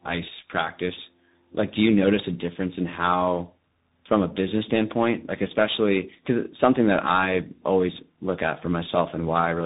ice practice, like, do you notice a difference in how, from a business standpoint, like especially because something that I always look at for myself and why I really